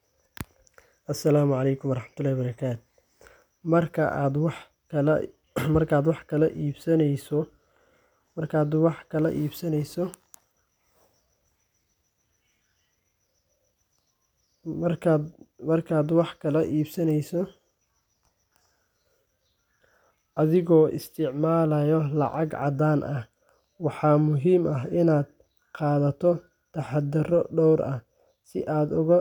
Asalaamu calaykum waraxmatullaahi wabarakaatuh. Marka aad wax kala iibsanayso adigoo isticmaalaya lacag caddaan ah, waxaa muhiim ah inaad qaadato taxaddarro dhowr ah si aad uga